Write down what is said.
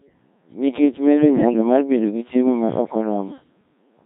Nikech medo nyalo mar bedo gi chiemo ma ok oromo.